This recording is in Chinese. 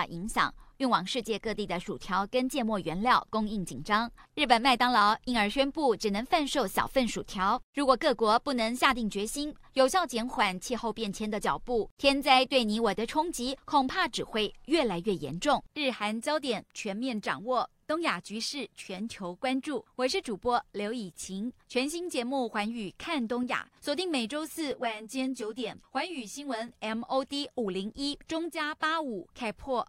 影响。运往世界各地的薯条跟芥末原料供应紧张，日本麦当劳因而宣布只能贩售小份薯条。如果各国不能下定决心，有效减缓气候变迁的脚步，天灾对你我的冲击恐怕只会越来越严重。日韩焦点全面掌握，东亚局势全球关注。我是主播刘以晴，全新节目《环宇看东亚》，锁定每周四晚间九点。环宇新闻 MOD 五零一中加八五开破